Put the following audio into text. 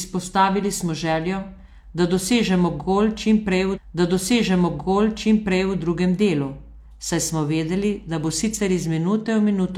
Izpostavili smo željo, da dosežemo gol čim prej v drugem delu, saj smo vedeli, da bo sicer iz minute v minuto